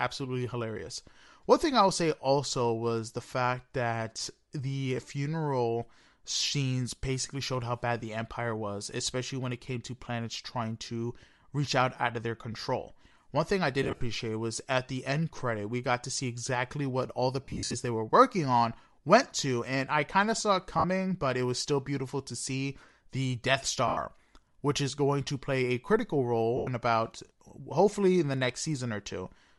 absolutely hilarious. One thing I will say also was the fact that the funeral scenes basically showed how bad the Empire was, especially when it came to planets trying to reach out out of their control. One thing I did appreciate was at the end credit, we got to see exactly what all the pieces they were working on went to, and I kind of saw it coming, but it was still beautiful to see the Death Star, which is going to play a critical role in about hopefully in the next season or two,